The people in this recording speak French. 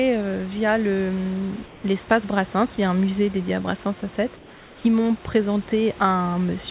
euh, via l'espace Brassens, via un musée dédié à Brassens à 7, qui m'ont présenté un monsieur.